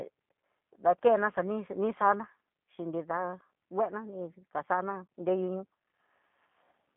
dakena xani nixana xhin nrida nguena ni kaxana ne ñuñu